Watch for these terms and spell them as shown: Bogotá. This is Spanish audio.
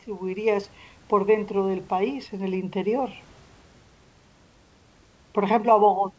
distribuirías por dentro del país, en el interior? Por ejemplo, a Bogotá,